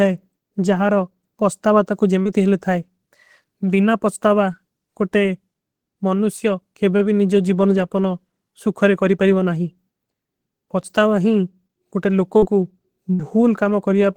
ହୈ। ଜହାରୋ ପସ୍ତାଵାତା କୋ ଜମୀତ ହେଲ ଥାଈ ଦିନା ପସ୍ତାଵା କୋଟେ। ମନୁଷ୍ଯୋଂ କେ ବେବୀ ନିଜୋ ଜୀଵନ ଜାପନୋଂ ସୁଖରେ କରୀ ପରୀବନ। ଆହୀ ପସ୍ତାଵା ହୀ କୋଟେ ଲୋଗୋଂ କୋ ଭୂଲ କାମା କରିଯା